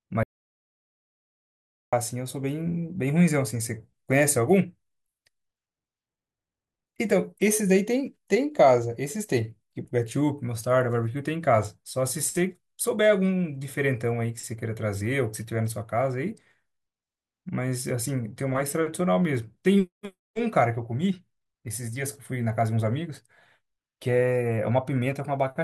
Mas, assim, eu sou bem, bem ruinzão, assim. Você conhece algum? Então, esses daí tem, tem em casa. Esses tem. Tipo, ketchup, mostarda, barbecue tem em casa. Só se você souber algum diferentão aí que você queira trazer ou que você tiver na sua casa aí. Mas, assim, tem o mais tradicional mesmo. Tem um, cara, que eu comi esses dias que eu fui na casa de uns amigos. que é é uma pimenta com abacaxi,